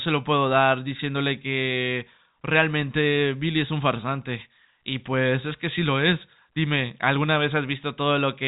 se lo puedo dar diciéndole que realmente Billy es un farsante. Y pues es que sí lo es. Dime, ¿alguna vez has visto todo lo